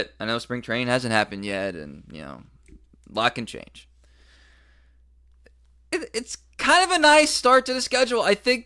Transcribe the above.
I know spring training hasn't happened yet and you know, a lot can change it, it's kind of a nice start to the schedule. I think